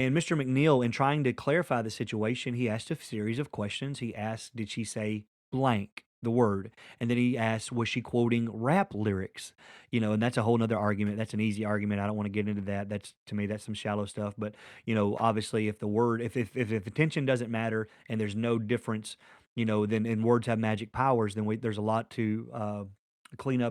And Mr. McNeil, in trying to clarify the situation, he asked a series of questions. He asked, "Did she say blank? the word. And then he asks, was she quoting rap lyrics? You know, and that's a whole other argument. That's an easy argument. I don't want to get into that. That's to me, that's some shallow stuff. But, you know, obviously if the word, if, if, if attention doesn't matter and there's no difference, you know, then and words have magic powers, then we, there's a lot to, uh, clean up